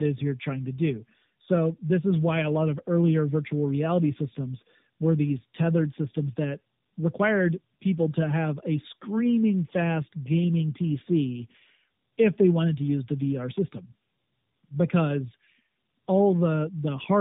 is you're trying to do. So, this is why a lot of earlier virtual reality systems were these tethered systems that required people to have a screaming fast gaming PC if they wanted to use the VR system because all the the hard